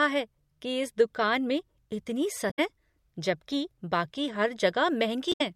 है कि इस दुकान में इतनी सस्ती हैं, जबकि बाकी हर जगह महंगी हैं!